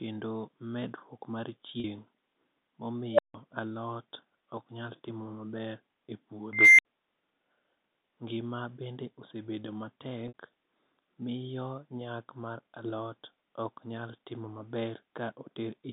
Kendo medruok mar chieng'. Omiyo alot ok nyal timo maber e puodho. Ngima bende osebedo matek, miyo nyak mar alot ok nyal timo maber ka oter e